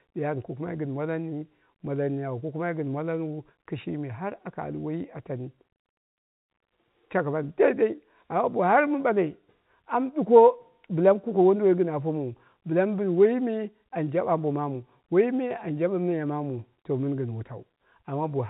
ɗe an kukumai ɣin mwalan, mwalani, au kukumai gɨn mwalan mwalani au kukumai gɨn mwalan wa kɨshimi har aka al woiyi atani, shaka mani dai dai amma bo har mɨ ɓale am ɗuko bɨla mɨ kuke wonduwoi apomuu bɨla mɨ bɨni woiyi me an jaɓe ambo maamu, woiyi, an jaɓe miya maamu to mɨn gɨn wutau amma bo